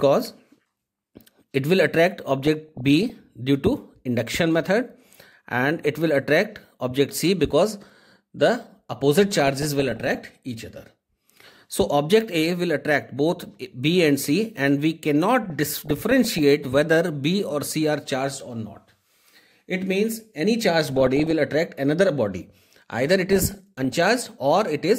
because it will attract object B due to induction method and it will attract object C because the opposite charges will attract each other. So object A will attract both B and C and we cannot differentiate whether B or C are charged or not. It means any charged body will attract another body. Either it is uncharged or it is